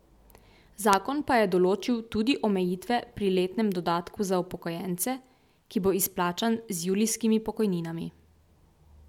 Zakon pa je določil tudi omejitve pri letnem dodatku za upokojence, ki bo izplačan z julijskimi pokojninami.